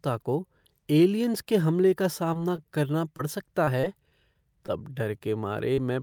को एलियंस के हमले का सामना करना पड़ सकता है तब डर के मारे मैं